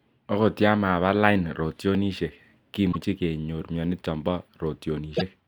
ogot ya maba lain rotyonisieg kemuchi kenyorr mianiton bo rotyonisieg